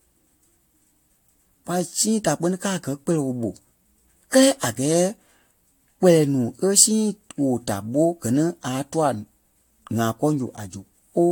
Kwa sii da kpɛ́ni kaa gɛ kpɛlɛɛ woo ɓó kɛ́lɛ a gɛɛ kpɛlɛɛ núu e sii woo da ɓó gɛ ni a tua ŋakɔɔŋ su ŋa zu